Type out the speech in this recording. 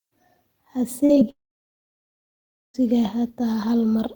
Ha seegin dugsiga xitaa hal mar